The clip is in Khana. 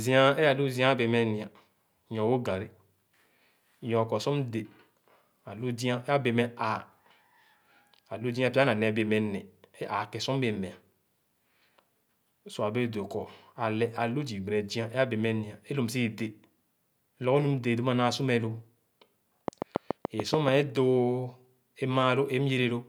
zia é alu zia ã bẽẽ nia nyor wu garri nɔr kɔ sor mdé ã zia é abẽẽ ãã. Ãlu zia pya na nẽẽ bẽẽ meh ẽ ãã ké sor mbẽẽ mea. So ã bẽẽ meh nia é lõ msii dé lɔgɔ nu mdé dõma naa su meh lõõ E’ sor meh dõõ é maaló é myere lóó,